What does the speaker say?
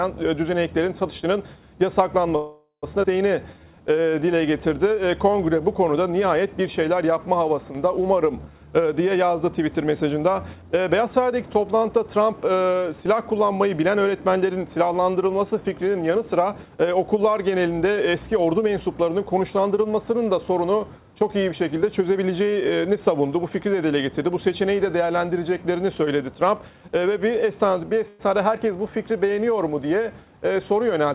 düzeneklerin satışının yasaklanmasına desteğini e, dile getirdi. E, kongre bu konuda nihayet bir şeyler yapma havasında umarım e, diye yazdı Twitter mesajında. E, Beyaz Saray'daki toplantıda Trump e, silah kullanmayı bilen öğretmenlerin silahlandırılması fikrinin yanı sıra e, okullar genelinde eski ordu mensuplarının konuşlandırılmasının da sorunu çok iyi bir şekilde çözebileceğini savundu. Bu fikri de dile getirdi. Bu seçeneği de değerlendireceklerini söyledi Trump. E, ve bir esnada, bir esnada herkes bu fikri beğeniyor mu diye e, soru yöneltti